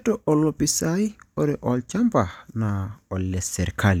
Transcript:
olopisai ore olchamba naa ole serkali.